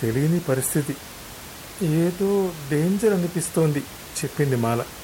తెలియని పరిస్థితి ఏదో డేంజర్ అనిపిస్తోంది చెప్పింది మాల